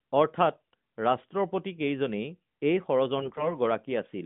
অৰ্থাৎ ৰাষ্ট্ৰপতিকেইজনেই এই ষড়যন্ত্ৰৰ গৰাকী আছিল